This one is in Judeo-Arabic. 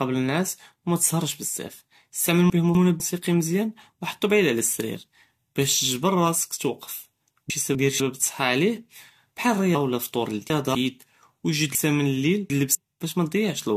קבל אלנעאס ומתסהרש בזאף, אסטעמל מנבה מוסיקי מזיאן וחתו בעיד עלא אלסריר באש תג'בר ראסק תקוף, דר שי סבאב תצחה עלייה כחאל אלריאדה ו לא פטור לדזיד וגד אללבסה מן אללייל באש מתדיאעש